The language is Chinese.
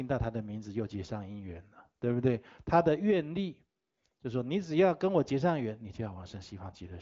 到他的名字就结上因缘了，对不对？他的愿力，就说你只要跟我结上缘，你就要往生西方极乐